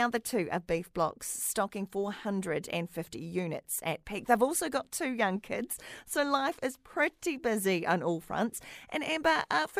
other two are beef blocks, stocking 450 units at peak. They've also got two young kids, so life is pretty busy on all fronts. And Amber, uh, uh,